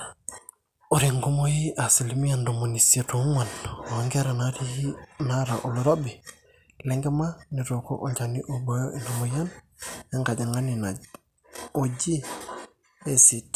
ore enkumoi asilimia ntomoni isiet oong'wan oonkera naata oloirobi lenkima netooko olchani oibooyo ina mweyian engajang'ani oji ACT